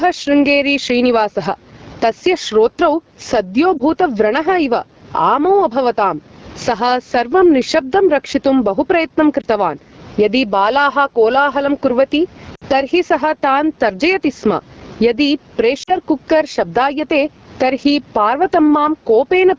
श्रुङेरी श्रीनिवासः! तस्य श्रोत्रौ, सद्योभूतव्रणः इव, आमौ अभवताम्। सः सर्वं निःशब्दं रक्षितुं बहुप्रयत्नं कृतवान्। यदि बालाः कोलाहलं कुर्वति, तर्हि सः तान् तर्जयति स्म। यदि प्रेशर् कुकर् शब्दायते, तर्हि पार्वतम्मां कोपेन